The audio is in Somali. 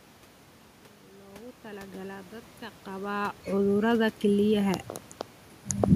wanaagsan ee loogu talagalay dadka qaba cudurrada kelyaha.